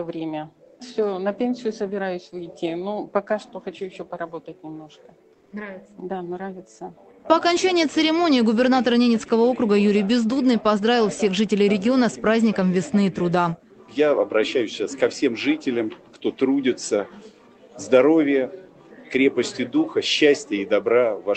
время. Все, на пенсию собираюсь выйти, но пока что хочу еще поработать немножко. Нравится? Да, нравится. По окончании церемонии губернатор Ненецкого округа Юрий Бездудный поздравил всех жителей региона с праздником весны и труда. Я обращаюсь сейчас ко всем жителям, кто трудится. Здоровья, крепости духа, счастья и добра в